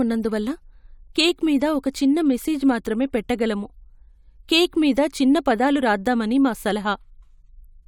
ఉన్నందువల్ల, కేక్ మీద ఒక చిన్న మెసేజ్ మాత్రమే పెట్టగలము. కేక్ మీద చిన్న పదాలు రాద్దామని మా సలహా.